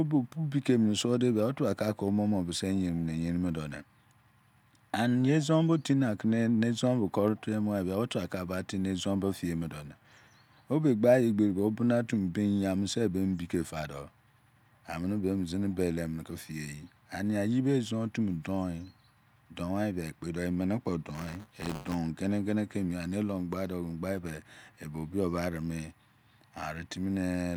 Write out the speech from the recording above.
opu pike mene mo de bia tabakake omomo bise eyerinmone eyerimunono on ye ezon bo timi na kene ezon be keritiemugha debia otiba kaketimi ene ezon be keri tie momunene obe gbai egbe rinunese owo bira otumene binyai bike pamudo, amene bemi zini belemenekepieyin ani eyibe ezon otu mini doin dorghaba ekpo emene kpo doin edon genegene kemi ani ke elemu gba do beigbaibe ebobioba areme, ga aretimine